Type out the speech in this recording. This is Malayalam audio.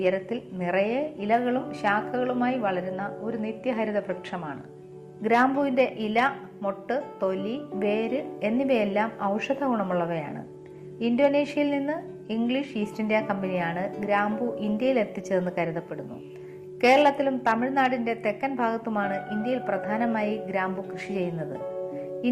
ഉയരത്തിൽ നിറയെ ഇലകളും ശാഖകളുമായി വളരുന്ന ഒരു നിത്യഹരിത വൃക്ഷമാണ് ഗ്രാമ്പുവിൻ്റെ ഇല മൊട്ട് തൊലി വേര് എന്നിവയെല്ലാം ഔഷധ ഗുണമുള്ളവയാണ് ഇന്തോനേഷ്യയിൽ നിന്ന് ഇംഗ്ലീഷ് ഈസ്റ്റ് ഇന്ത്യ കമ്പനിയാണ് ഗ്രാമ്പു ഇന്ത്യയിൽ എത്തിച്ചതെന്ന് കരുതപ്പെടുന്നു കേരളത്തിലും തമിഴ്നാടിൻ്റെ തെക്കൻ ഭാഗത്തുമാണ് ഇന്ത്യയിൽ പ്രധാനമായി ഗ്രാമ്പു കൃഷി ചെയ്യുന്നത്